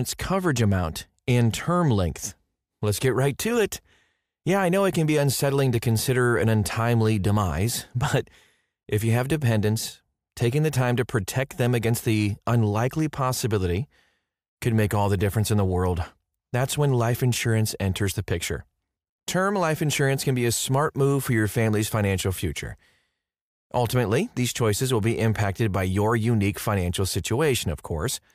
coverage amount and term length? Let's get right to it. Yeah, I know it can be unsettling to consider an untimely demise, but if you have dependents, taking the time to protect them against the unlikely possibility could make all the difference in the world. That's when life insurance enters the picture. Term life insurance can be a smart move for your family's financial future. Ultimately, these choices will be impacted by your unique financial situation, of course.